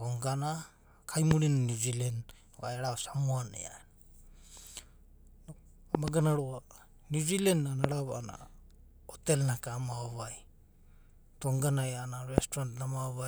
tonga na kaimurinana new zealand noku ai arana samoa na e’aena. Amagana new zealand na a’anana arava hotel naka ama uava vaia, tonga nai a’anana restaurant na ka ama uava